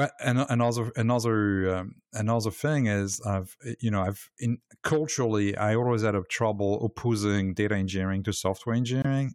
and, another another um, another thing is I've you know I've in culturally I always had a trouble opposing data engineering to software engineering.